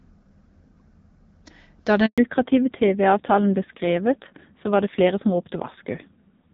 Da lukrative tv-avtalen ble skrevet så var det flere som ropte varsku.